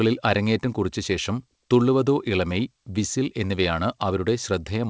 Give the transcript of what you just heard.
അരങ്ങേറ്റം കുറിച്ച ശേഷം 'തുള്ളുവദോ ഇളമൈ', 'വിസിൽ' എന്നിവയാണ് അവരുടെ ശ്രദ്ധേയമായ